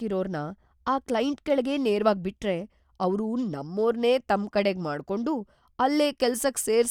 ಇರೋರ್ನ ಆ ಕ್ಲೈಂಟ್‌ ಕೆಳಗೇ ನೇರ್ವಾಗ್‌ ಬಿಟ್ರೆ ಅವ್ರು ನಮ್ಮೋರ್ನೇ ತಮ್ಕಡೆಗ್‌ ಮಾಡ್ಕೊಂಡು ಅಲ್ಲೇ ಕೆಲ್ಸಕ್‌